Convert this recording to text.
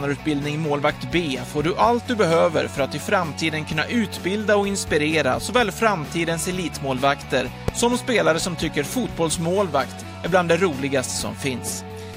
tränarutbildning Målvakt B får du allt du behöver för att i framtiden kunna utbilda och inspirera såväl framtidens elitmålvakter som spelare som tycker fotbollsmålvakt är bland det roligaste som finns.